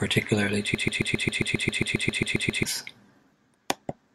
particularly to airlines.